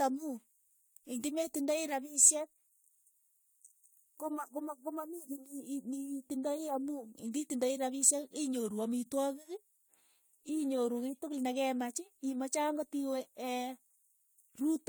amu intimetindoi rapishek ko- ma- ko- ma- ko mamii kii ni ii- iitindoi amu inditindoi rapisheek inyoru amitwogik, inyoru kei tukul ne ke maach, imache ang'ot iwe eee rutoi